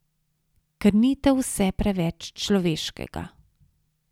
Krnitev vse preveč človeškega.